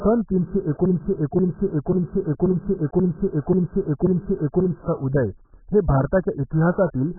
सन तीनशे एकोणीस युगाचा उदय हे भारताच्या इतिहासातील